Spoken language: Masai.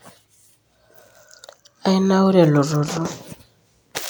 ainaura elototo